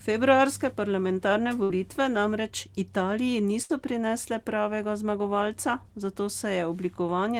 Februarske parlamentarne volitve namreč Italiji niso prinesle pravega zmagovalca, zato se je oblikovanje